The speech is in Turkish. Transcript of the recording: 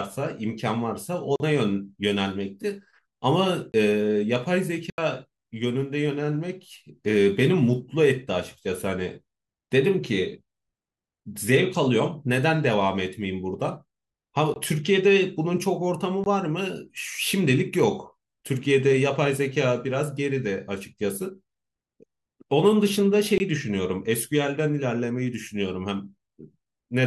varsa, imkan varsa ona yön, yönelmekti. Ama e, yapay zeka yönünde yönelmek e, beni mutlu etti açıkçası. Hani dedim ki Zevk alıyorum. Neden devam etmeyeyim burada? Ha, Türkiye'de bunun çok ortamı var mı? Şimdilik yok. Türkiye'de yapay zeka biraz geride açıkçası. Onun dışında şeyi düşünüyorum. SQL'den ilerlemeyi düşünüyorum. Hem ne